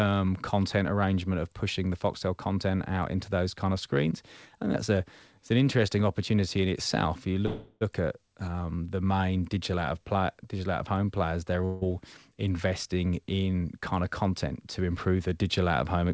content arrangement of pushing the Foxtel content out into those kind of screens, and that's a it's an interesting opportunity in itself. You look at um, the main digital out of play, digital out of home players, they're all investing in kind of content to improve the digital out of home